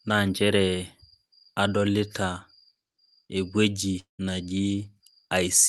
naa nchere, adolita ewueji naji